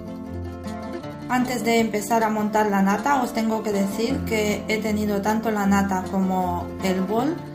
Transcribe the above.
Antes de empezar a montar la nata os tengo que decir que he tenido tanto la nata como el bol